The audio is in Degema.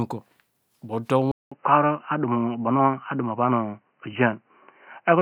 ukur but uder ukar adumo ubonu adume uvan ojan ekro